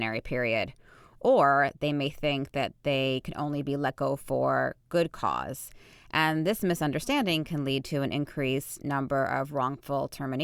period. Or they may think that they can only be let go for good cause. And this misunderstanding can lead to an increased number of wrongful termination